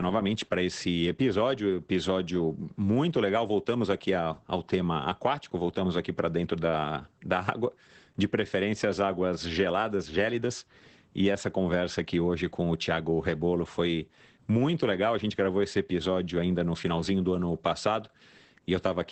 novamente para esse episódio, episódio muito legal. Voltamos aqui a, ao tema aquático, voltamos aqui para dentro da, da água, de preferência as águas geladas, gélidas. E essa conversa aqui hoje com o Tiago Rebolo foi muito legal. A gente gravou esse episódio ainda no finalzinho do ano passado e eu estava aqui